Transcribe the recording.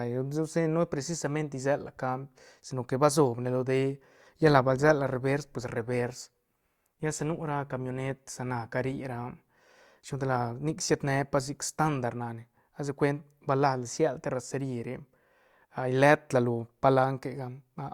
vay ose no presisa mente isela cambi si no que ba soob ne lo de lla na bal rsel la revers pues revers lla sa nu ra camionet sa na cari ra ah shi lo gan tal la nic sied ne pa sic estandar nac ne as de cuent las la siedla terraceri re a iletla lo palanquega